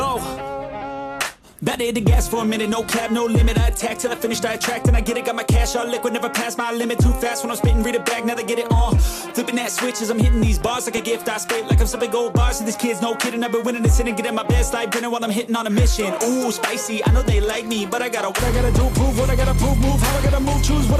go! About to hit the gas for a minute, no cap, no limit I attack till I finish, I attract, and I get it Got my cash all liquid, never pass my limit Too fast when I'm spitting, read it back, now they get it on Flipping that switch as I'm hitting these bars Like a gift I spit, like I'm slipping gold bars To these kids, no kidding, I've been winning this sitting, Getting my best life dinner while I'm hitting on a mission Ooh, spicy, I know they like me But I gotta, what I gotta do, prove What I gotta prove, move, how I gotta move, choose what